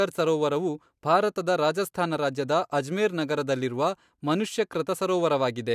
ಸರೋವರವು ಭಾರತದ ರಾಜಸ್ಥಾನ ರಾಜ್ಯದ ಅಜ್ಮೇರ್ ನಗರದಲ್ಲಿರುವ ಮನುಷ್ಯಕೃತ ಸರೋವರವಾಗಿದೆ.